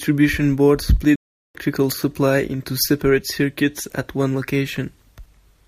Distribution boards split electrical supply into separate circuits at one location.